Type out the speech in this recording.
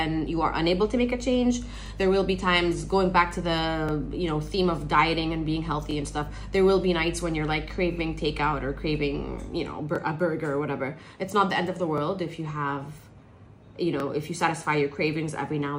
when you are unable to make a change. There will be times going back to the, you know, theme of dieting and being healthy and stuff. There will be nights when you're like craving takeout or craving, you know, a burger or whatever. It's not the end of the world if you have, you know, if you satisfy your cravings every now